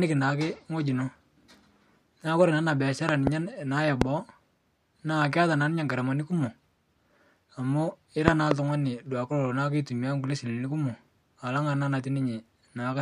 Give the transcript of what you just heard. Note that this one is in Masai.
naake ng'oji ino, naa kore naa ana beashara ninye naa eboo, naa keata naa ninye ngaramani kumo, amuu ira naa ltung'ani duake lolo naa keitumia nkule silinkini kumo alang' ana natii ninye naa ake